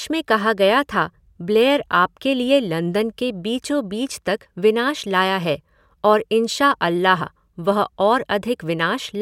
में कहा गया था ब्लेयर आपके लिए लंदन के बीचों बीच तक विनाश लाया है और इंशा अल्लाह, वह और अधिक विनाश